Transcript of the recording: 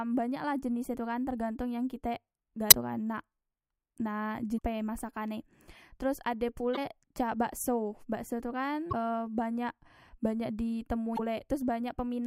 banyak lah jenise tukan tergantong yang kitek galak tu kan nak nak ape masakane teros ade pulek cak bakso bakso tu kan e banyak banyak di temui pulek terus banyak peminat